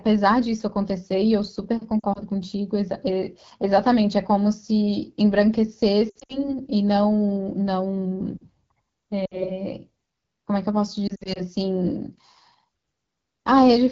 apesar disso acontecer, e eu super concordo contigo, exa- é- exatamente, é como se embranquecessem e não, não, como é que eu posso dizer assim? Ah, é